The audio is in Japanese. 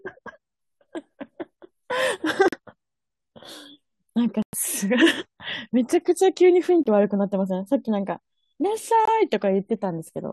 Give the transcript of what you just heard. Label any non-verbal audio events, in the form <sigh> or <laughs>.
なんかすごい <laughs> めちゃくちゃ急に雰囲気悪くなってませんさっきなんか、いらっしゃいとか言ってたんですけど、